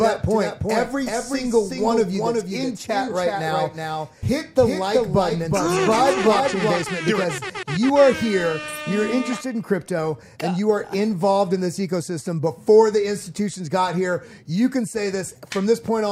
But to that point, every single one of you that's in chat right now hit the like button and subscribe to Blockchain Basement because you are here, you're interested in crypto, and you are involved in this ecosystem before the institutions got here. You can say this from this point